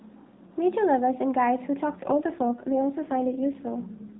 nature lovers and guides who talk to older folk may also find it useful